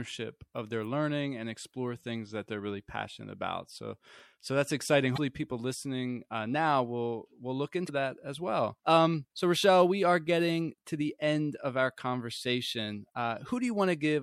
ownership of their learning and explore things that they're really passionate about. So, so that's exciting. Hopefully, people listening uh, now will will look into that as well. Um, so, Rachelle, we are getting to the end of our conversation. Uh, who do you want to give